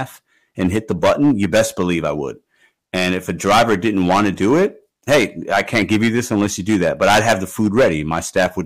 and hit the button. You best believe I would. And if a driver didn't want to do it, hey, I can't give you this unless you do that. But I'd have the food ready. My staff would